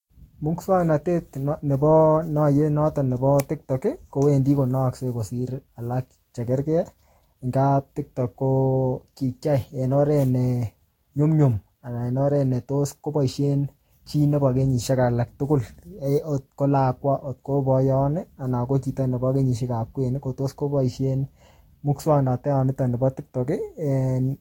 Muswagnatet nebo naiyet noton nebo tiktok, kowendi konaakse kosir alak che kergei. Ngaa tiktok ko kikiyai en oret ne nyumnyum, anan oret ne tos koboisien chi nebo kenyishiek alak tugul. Agot ko akwa, agot ko boiyot, anan ko chito nebo kenyisiekab kwen, ko tos koboisen muswagnatat nitok nebo tiktok eng